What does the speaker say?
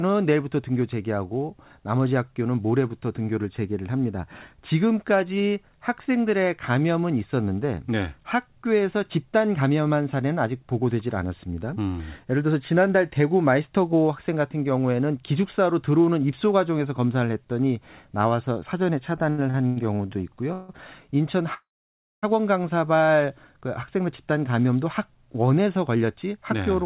내일부터 등교 재개하고 나머지 학교는 모레부터 등교를 재개를 합니다. 지금까지 학생들의 감염은 있었는데 네. 학교에서 집단 감염한 사례는 아직 보고되질 않았습니다. 음. 예를 들어서 지난달 대구 마이스터고 학생 같은 경우에는 기숙사로 들어오는 입소 과정에서 검사를 했더니 나와서 사전에 차단을 한 경우도 있고요. 인천 학원 강사발 그 학생들 집단 감염도 학 원에서 걸렸지 학교로 네.